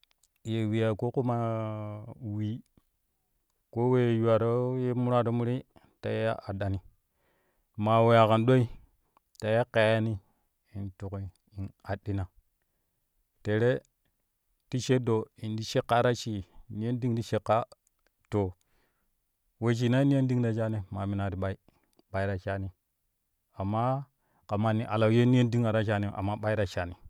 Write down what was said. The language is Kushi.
yee wiyaa ko kumaa wee ko we yuwaro ye muraro murii ta iya addani maa weya kan ɗoi ta iya kayani in tuki in aɗɗina tere ti she doo ti she kaa ta shii niyonding to she kaa to wesshina ye niyonɗing ta shaani maa minaa ti ɓai ɓai ta shaani amma ka manni alau ye niyonding a ta shaanim amma ɓai ta shaani